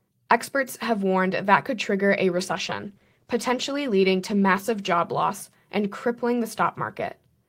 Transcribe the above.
Experts have warned that could trigger a recession, potentially leading to massive job loss and crippling the stock market.